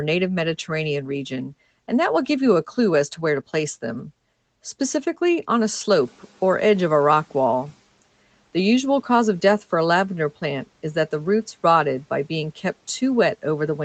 native Mediterranean region, and that will give you a clue as to where to place them, specifically on a slope or edge of a rock wall. The usual cause of death for a lavender plant is that the roots rotted by being kept too wet over the